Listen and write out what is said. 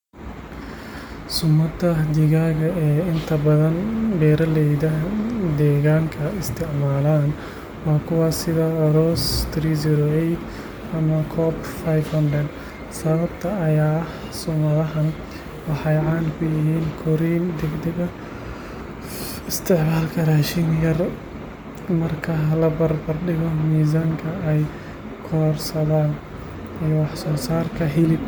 Summada digaaga ee inta badan beeraleyda deegaanka isticmaalaan waa kuwa sida Ross seddax boqol sedded ama Cobb shan boqol. Sababta ayaa ah summadahan waxay caan ku yihiin korriin degdeg ah, isticmaalka raashin yar marka la barbar dhigo miisaanka ay korodhsadaan, iyo wax-soo-saarka hilibka